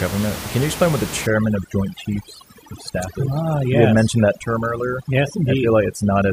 government, can you explain what the chairman of Joint Chiefs of Staff is? Ah, yes. You had mentioned that term earlier. Yes, indeed. I feel like it's not